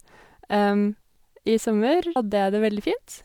I sommer hadde jeg det veldig fint.